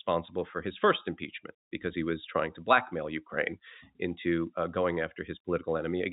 responsible for his first impeachment because he was trying to blackmail Ukraine into uh, going after his political enemy,